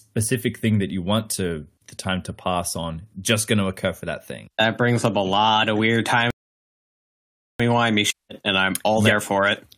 specific thing that you want to the time to pass on just going to occur for that thing that brings up a lot of weird timey-wimey shit, and i'm all yep. there for it